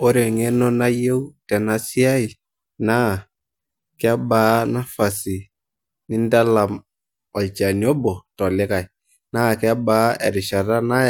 Ore eng'eno nayieu tena siai naa kebaa nafasi nintalam olchani obo tolikae naa kebaa erishata naya